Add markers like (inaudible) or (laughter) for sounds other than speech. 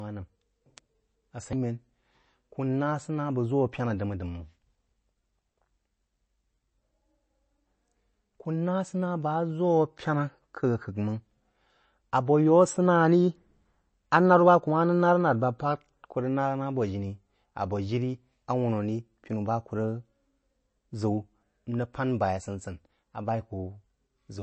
wánh nəm (hesitation) e. g ghtiches. Asə mən, kú naá asəna bəg ʒō pəna dəma-dəmá máng. Kú ná asəná bəg ʒō pəna k’ək-k’ək máng abō yaú asəna rí anárú bá á kú má sə nar-nar bā á kú rəg nar ná abō jini abō jirí awuní ri – pinú bá a kú rəg ʒəu n rəg n rəg pān b’aí sən-sən a b’aí kú ʒəu